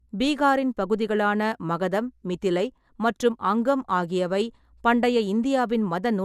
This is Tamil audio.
பீகாரின் பகுதிகளான மகதம், மிதிலை மற்றும் அங்கம் ஆகியவை பண்டைய இந்தியாவின் மத